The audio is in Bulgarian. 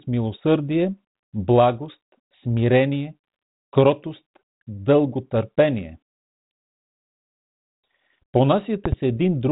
с милосърдие, благост, смирение, кротост, дълготърпение. Понасяте се един